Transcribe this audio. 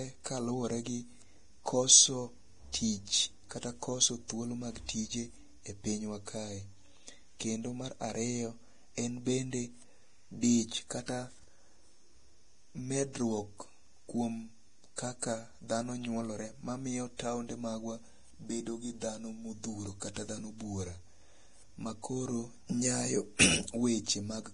kaluwore gu koso tich kata koso thuolo mag tije e pinywa kae .Kendo mar ariyo en bende dich kata medruok kuom kaka dhano nyuolore mamiyo taonde magwa bedo gi dhano modhuro kata dhano buora makoro nyayo weche mag